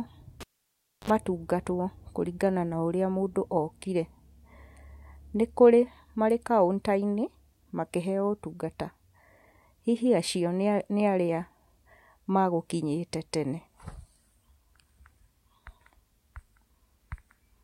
matungatwo kũringana na ũrĩa mũndũ okire. Nĩ kũrĩ marĩ kaunta-inĩ makĩheo ũtungata hihi acio nĩ arĩa magũkinyĩte tene.